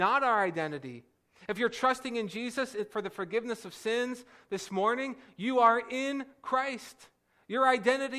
not our identity. If you're trusting in Jesus for the forgiveness of sins this morning, you are in Christ. Your identity